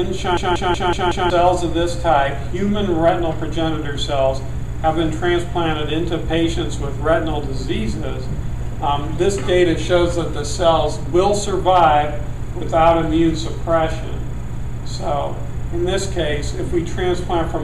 China cells of this type, human retinal progenitor cells, have been transplanted into patients with retinal diseases. Um, this data shows that the cells will survive without immune suppression. So in this case, if we transplant from